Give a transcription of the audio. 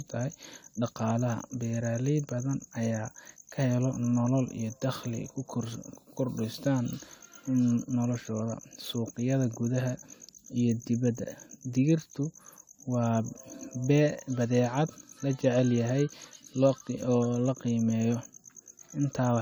u tahay dhaqaalaha. Beeraley badan ayaa ka helo nolol iyo dakhli ay qoysaskooda ku maareeyaan. Suuqyada gudaha iyo dibaddaba, digirtu waa badeecad la jecel yahay oo la qiimeeyo. Intaa